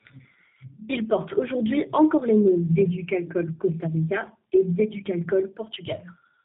Ils portent aujourd'hui encore les noms d'Educalcohol Costa Rica et d'Éduc'alcool Portugal.